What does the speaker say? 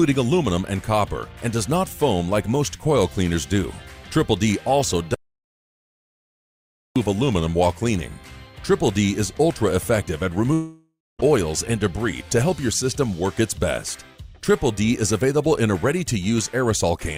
aluminum and copper, and does not foam like most coil cleaners do. Triple D also doesn't remove aluminum while cleaning. Triple D is ultra effective at removing oils, and debris to help your system work its best. Triple D is available in a ready-to-use aerosol can